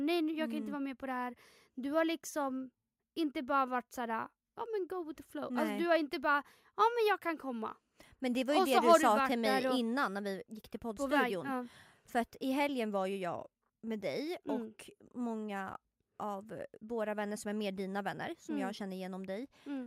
nej jag kan mm. inte vara med på det här. Du har liksom inte bara varit såhär, ja men go with the flow. Alltså, nej. Alltså, du har inte bara, ja men jag kan komma. Men det var ju och det du sa till mig och... innan när vi gick till poddstudion. Väg, ja. För att i helgen var ju jag med dig mm. och många av våra vänner som är mer dina vänner som mm. jag känner genom dig. Mm.